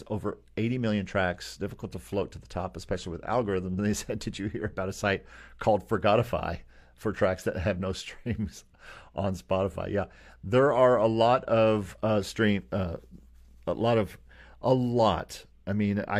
over 80 million tracks, difficult to float to the top, especially with algorithms. And they said, Did you hear about a site called Forgotify for tracks that have no streams on Spotify? Yeah, there are a lot of uh, stream. Uh, a lot of a lot. I mean, I